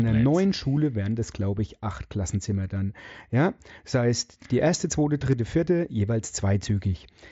einer blöd. neuen Schule wären das, glaube ich, acht Klassenzimmer dann. Ja, das heißt, die erste, zweite, dritte, vierte jeweils zweizügig.